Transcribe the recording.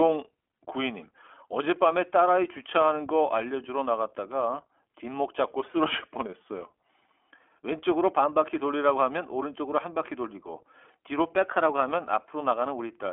7092님. 어젯밤에 딸아이 주차하는 거 알려주러 나갔다가 뒷목 잡고 쓰러질 뻔했어요. 왼쪽으로 반 바퀴 돌리라고 하면 오른쪽으로 한 바퀴 돌리고 뒤로 백하라고 하면 앞으로 나가는 우리 딸.